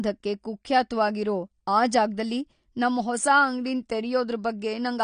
ಕುಖ್ಯಾತ್ವಾಗಿರೋ ಆ ಜಾಗ್ದಲ್ಲಿ ನಮ್ ಹೊಸ ಅಂಗ್ಡಿನ್ ತೆರ್ಯೋದ್ರ್ ಬಗ್ಗೆ ನಂಗ್